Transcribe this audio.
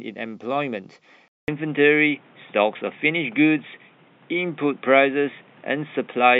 in employment inventory stocks of finished goods input prices and supplier